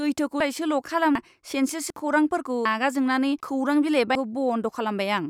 सैथोखौ सोलाय सोल' खालामग्रा सेनसेसनेल खौरांफोरखौ रागा जोंनानै खौरां बिलाइ बायनायखौ बन्द' खालामबाय आं।